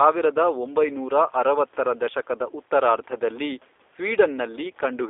ಸಾವಿರದ ಒಂಬೈನೂರ ಅರವತ್ತರ ದಶಕದ ಉತ್ತರಾರ್ಧದಲ್ಲಿ ಸ್ವೀಡನ್ನಲ್ಲಿ